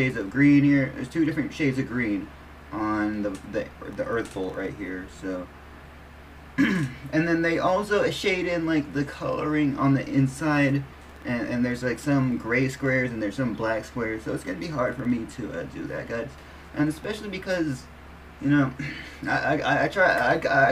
shades of green here. There's two different shades of green on the the, the earth bolt right here. So. and then they also shade in like the coloring on the inside and, and there's like some gray squares and there's some black squares so it's gonna be hard for me to uh, do that guys and especially because you know I, I, I try I,